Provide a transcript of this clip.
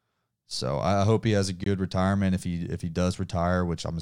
So I hope he has a good retirement if he if he does retire, which I'm